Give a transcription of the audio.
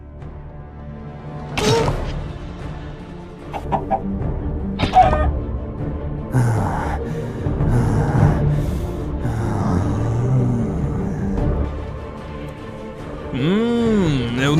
Hum, eu